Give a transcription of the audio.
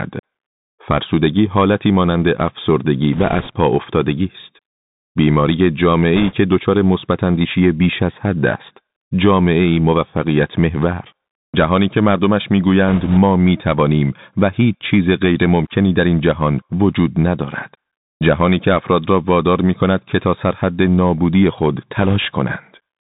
فرسودگی حالتی مانند افسردگی و از پا افتادگی است. بیماری جامعه ای که دچار مثبت بیش از حد است. جامعه ای موفقیت محور. جهانی که مردمش میگویند ما می توانیم و هیچ چیز غیر ممکنی در این جهان وجود ندارد. جهانی که افراد را وادار می کند که تا سرحد نابودی خود تلاش کنند.